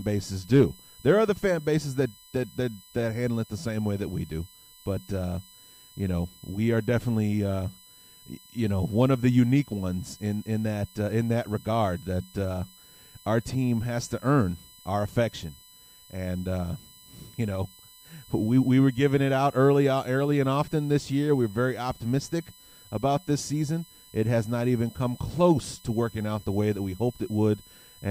bases do. There are other fan bases that that that, that handle it the same way that we do, but uh, you know, we are definitely uh, you know one of the unique ones in in that uh, in that regard that uh, our team has to earn our affection, and uh, you know. We, we were giving it out early uh, early and often this year. We we're very optimistic about this season. It has not even come close to working out the way that we hoped it would,